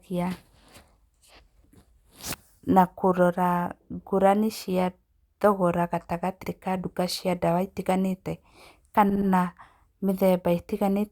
na kũrora ngũrani cia thogora gatagatĩ ka nduka cia ndawa itiganĩte kana mĩthemba ĩtigamĩte